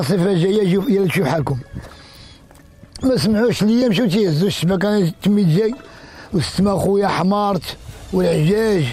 جايه جيو يلا شوف حالكم ما سمعوش ليا مشاو تيهزوا الشبكه انا تميت جاي والسما خويا حمارت والعجاج